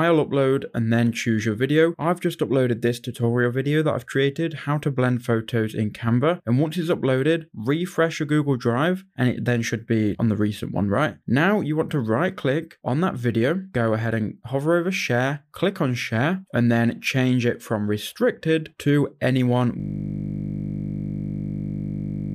upload, and then choose your video. I've just uploaded this tutorial video that I've created, how to blend photos in Canva. And once it's uploaded, refresh your Google Drive, and it then should be on the recent one, right? Now you want to right click on that video, go ahead and hover over share, click on share, and then change it from restricted to anyone